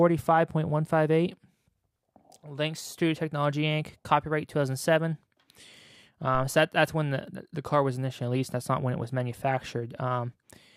45.158. Lynx Studio Technology Inc. Copyright 2007. Um, so that, that's when the, the car was initially released. That's not when it was manufactured. Um,